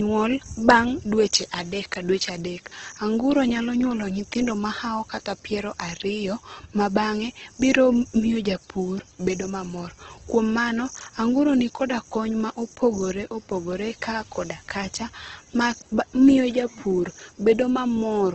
nyuol bang' dweche adek ka dweche adek, anguro nyalo nyuolo nyithindo mahawo kata piero ariyo ma bang'e biro miyo japur bedo mamor. Kuom mano, anguro ni koda kony ma opogore opogore ka koda kacha ma miyo japur bedo mamor